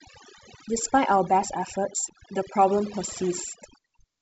despite our best efforts the problem persists